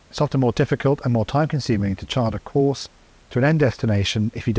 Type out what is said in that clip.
It's often more difficult and more time consuming to chart a course to an end destination if you